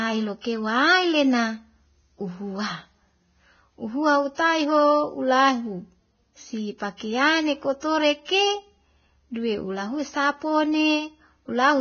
loke waelena uhua uhua utai ho ulaihu sipakiane kotorek ke duwe ulahusapone ulahu